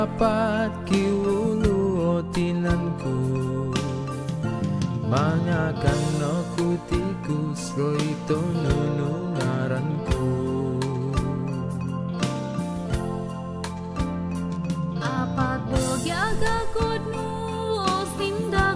apat ki wulu otinanku Mangakan no kutiku nunu